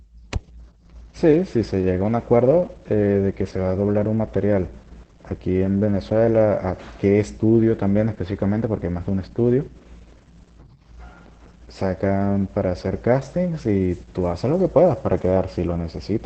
Sí, si se llega a un acuerdo eh, de que se va a doblar un material aquí en Venezuela, a qué estudio también específicamente, porque hay más de un estudio, sacan para hacer castings y tú haces lo que puedas para quedar si lo necesitas.